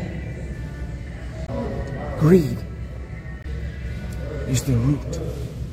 Greed is the root